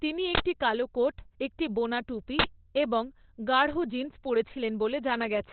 তিনি একটি কালো কোট, একটি বোনা টুপি এবং গাঢ় জিন্স পরেছিলেন বলে জানা গেছে।